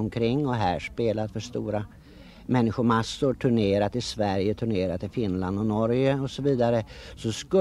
omkring och här spelat för stora människomassor turnerat i Sverige, turnerat i Finland och Norge och så vidare så skulle